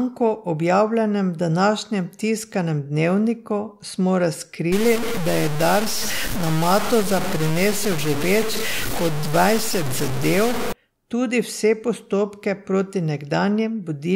objavljenem v današnjem tiskanem Dnevniku, smo razkrili, da je Dars na Matoza prenesel že več kot dvajset zadev, tudi vse postopke proti nekdanjim